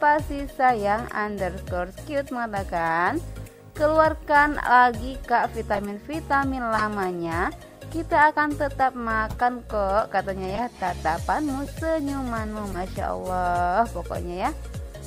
sih sayang underscore cute mengatakan keluarkan lagi kak vitamin-vitamin lamanya kita akan tetap makan kok katanya ya tatapanmu senyumanmu masya Allah pokoknya ya